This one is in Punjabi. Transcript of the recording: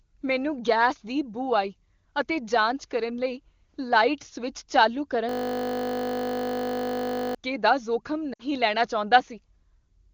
ਮੈਨੂੰ ਗੈਸ ਦੀ ਬੂ ਆਈ ਅਤੇ ਜਾਂਚ ਕਰਨ ਲਈ ਲਾਈਟ ਸਵਿੱਚ ਚਾਲੂ ਕਰਨ ਧਮਾਕੇ ਦਾ ਜੋਖ਼ਮ ਨਹੀਂ ਲੈਣਾ ਚਾਹੁੰਦਾ ਸੀ।